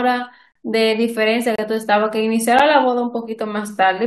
hora de diferencia que tú estabas, que iniciara la boda un poquito más tarde, y